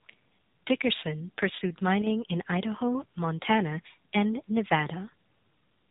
Dickerson pursued mining in Idaho, Montana, and Nevada.